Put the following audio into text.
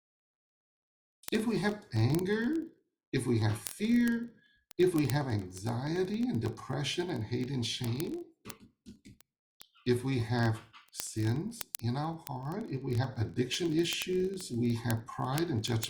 If we have anger, if we have fear, if we have anxiety and depression and hate and shame, if we have sins in our heart, if we have addiction issues, we have pride and